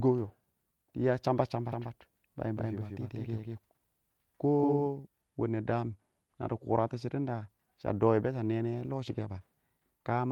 nɔ, dɪ ya cham bat chambat, a yɪmbɔ fɪ ba titiyɛ kɛ daam naddi kʊratɔ shɪdɔn da sha dɔ wɛ bɛɛ sha nɛ wɪ lɔ shɔ kɛ fa, kama